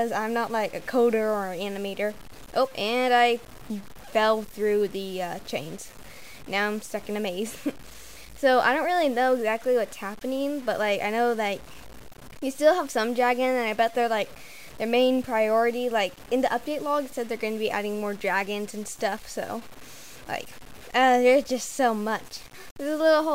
I'm not like a coder or an animator. Oh, and I fell through the uh, chains. Now I'm stuck in a maze. So I don't really know exactly what's happening, but like I know like you still have some dragon, and I bet they're like their main priority. Like in the update log, said they're going to be adding more dragons and stuff. So like uh, there's just so much. There's a little